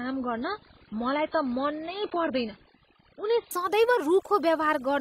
काम गर्न मलाई त मन नै पर्दैन। उनी सदैव रूखो व्यवहार